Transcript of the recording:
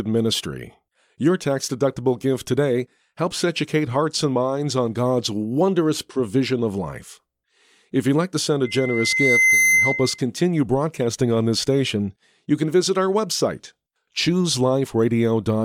ministry. Your tax deductible gift today helps educate hearts and minds on God's wondrous provision of life. If you'd like to send a generous gift and help us continue broadcasting on this station, you can visit our website, chooseliferadio.com.